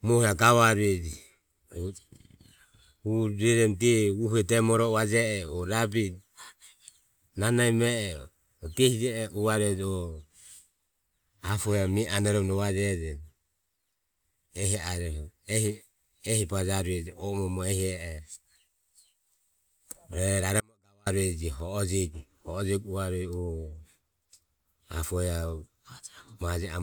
Muoho iae avarueje huhu rueromo uhe demoro o je e o rabe, naneme e o diehi je oho uvarue o apo iae mie anoromo rovajejo ehi arueje ehi bajarueje hu ehi e e oho. Rueroho raromo gavarueje rovego uvarueje apo iae maje